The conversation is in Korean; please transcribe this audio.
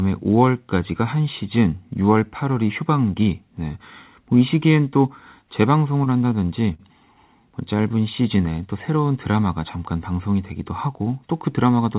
5월까지가 한 시즌, 6월 8월이 휴방기. 네. 뭐이 시기엔 또 재방송을 한다든지 뭐 짧은 시즌에 또 새로운 드라마가 잠깐 방송이 되기도 하고 또 그 드라마가 또